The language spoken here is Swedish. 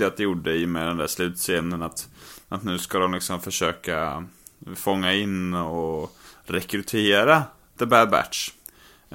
jag att det gjorde i och med den där slutscenen. Att, att nu ska de liksom försöka fånga in och rekrytera The Bad Batch.